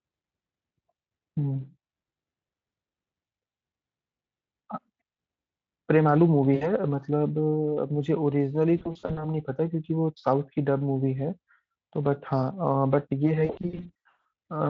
हम्म Premalu movie मतलब अ, मुझे originally तो उसका नाम नहीं पता है, क्योंकि वो साउथ की डब मूवी है तो बट हाँ बट ये है कि अ,